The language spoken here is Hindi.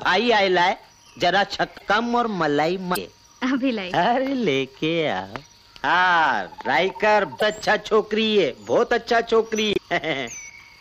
भाई आयला है जरा छक्कर कम और मलाई के अभी लाई अरे लेके हाँ, रायकर अच्छा छोकरी है बहुत अच्छा छोकरी